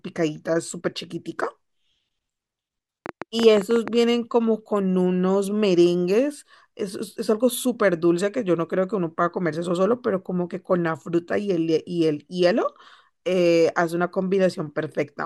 picaditas súper chiquitica. Y esos vienen como con unos merengues. Es, es- es algo súper dulce que yo no creo que uno pueda comerse eso solo, pero como que con la fruta y el, hie- y el hielo eh, hace una combinación perfecta.